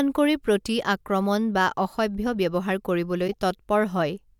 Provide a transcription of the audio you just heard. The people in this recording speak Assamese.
কৰি প্ৰতি আক্ৰমণ বা অসভ্য ব্যৱহাৰ কৰিবলৈ তৎপৰ হয়